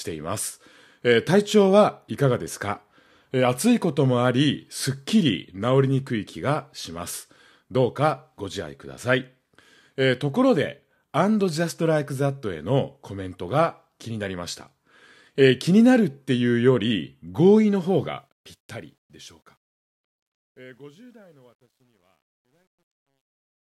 ています、えー、体調はいかがですか、えー、暑いこともありすっきり治りにくい気がしますどうかご自愛ください、えー、ところで And Just Like That へのコメントが気になりましたえー、気になるっていうより合意の方がぴったりでしょうか、えー、50代の私には世代的にぴった